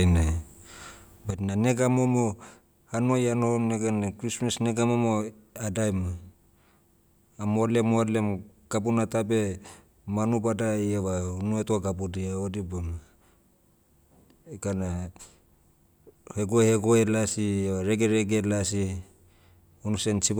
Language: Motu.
dainai. Badina nega momo, hanuai anohom neganai christmas nega momo, adaemu, amoale moalemu, gabuna ta be, manubada ieva unuheto gabudia odibamu. Ekana, hegoe hegoe lasi ieva rege rege lasi, unusen